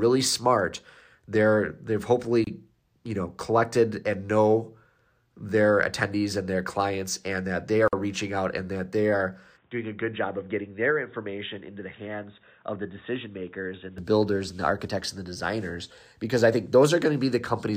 really smart, they're they've hopefully you know collected and know their attendees and their clients, and that they are reaching out and that they are doing a good job of getting their information into the hands of the decision makers and the builders and the architects and the designers, because I think those are going to be the companies